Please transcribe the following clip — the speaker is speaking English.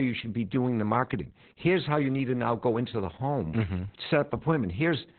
you should be doing the marketing. Here's how you need to now go into the home, mm-hmm. set up appointment. Here's